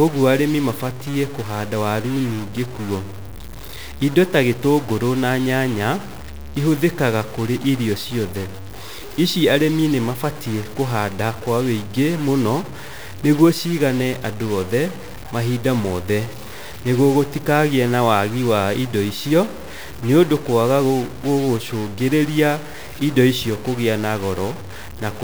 kwoguo arĩmi mabatie kũhanda waru nyingĩ kuo, indo ta gĩtũngũrũ na nyanya, ĩhũthĩkaga kũrĩ irio ciothe, ici arĩmi nĩmabatie kũhanda kwa ũingĩ mũno nĩguo cigane andũ othe mahinda mothe nĩguo gũtikagĩe na waagi wa indo icio nĩũndũ kwaga gũgũcungĩrĩria indo icio kũgĩa na goro na